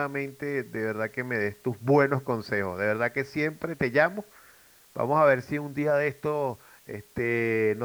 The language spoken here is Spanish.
nuevamente, de verdad que me des tus buenos consejos, de verdad que siempre te llamo Vamos a ver si un día de esto, este, nos